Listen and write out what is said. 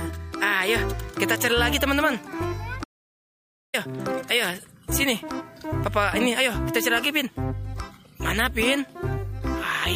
Ayo, kita cari lagi teman-teman. ayo. Ayo, Sini. Papa ini ayo kita cari lagi, Pin. Mana, Pin?